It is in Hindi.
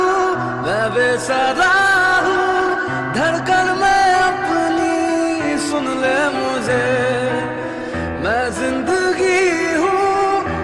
मैं बेसरा हूँ धड़कन में अपनी सुन ले मुझे मैं जिंदगी हूँ